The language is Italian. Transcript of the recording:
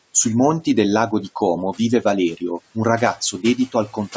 Sui monti del lago di Como vive Valerio, un ragazzo dedito al